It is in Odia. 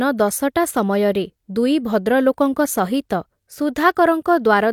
ଦଶଟା ସମୟରେ, ଦୁଇ ଭଦ୍ରଲୋକଙ୍କ ସହିତ, ସୁଧାକରଙ୍କ ଦ୍ଵାର